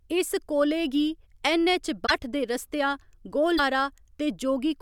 इस कोले गी ऐन्न. ऐच्च. बाठ दे रस्तेआ गोलपारा ते जोगीघोपा